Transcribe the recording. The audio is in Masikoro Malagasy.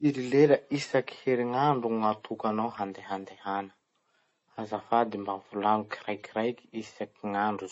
Firy lera isaky herignandro gn'atokanao handehandehana? Azafady mba volagno kiraikiraiky isaky gn'andro